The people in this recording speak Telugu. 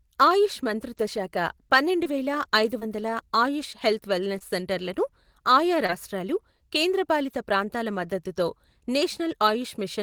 ఆయుష్ మంత్రిత్వశాఖ పన్నెండువేల ఐదు వందల ఆయుష్ హెల్త్ వెల్ నెస్ సెంటర్లను ఆయా రాష్ట్రాలు, కేంద్రపాలిత ప్రాంతాల మద్దతుతో నేషనల్ ఆయుష్ మిషన్